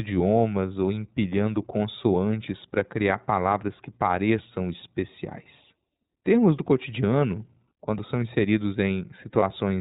idiomas ou empilhando consoantes para criar palavras que pareçam especiais. Termos do cotidiano, quando são inseridos em situações